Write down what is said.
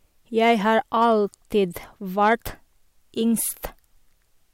Jeg har alltid vært yngst.